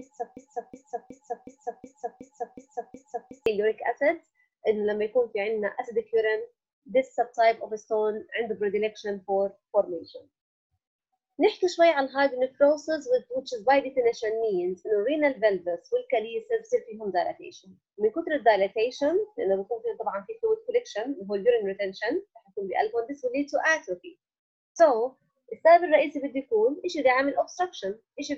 زي اليوريك اسيد انه لما يكون في عندنا اسيديك يورين this subtype of stone عنده predilection for formation. نحكي شوي عن hydronephrosis which is by definition means انه renal valves والكاليسة بصير فيهم dilatation من كثر الdilatation لانه بيكون في طبعا في fluid collection اللي هو urine retention رح يكون بقلبهم this will lead to atrophy so السبب الرئيسي بده يكون شيء بده يعمل obstruction شيء